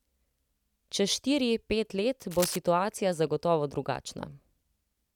Čez štiri, pet let bo situacija zagotovo drugačna.